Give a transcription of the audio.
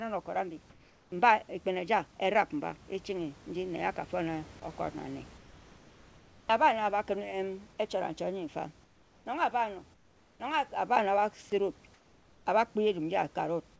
ofonnano okot ambi na ntem nne, ekpim eja erab mba eching nne yor akafon okot na ntem nne. Nang aha, ahba kan echoram chot nji fa akare wut, abha kpi ejum